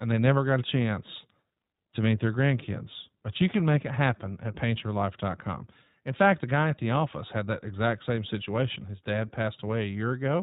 and they never got a chance to meet their grandkids. But you can make it happen at paintyourlife.com. In fact, a guy at the office had that exact same situation. His dad passed away a year ago.